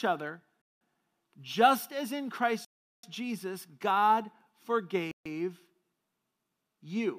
other, just as in Christ Jesus, God forgave you.